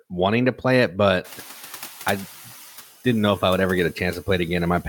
wanting to play it, but I didn't know if I would ever get a chance to play it again. And my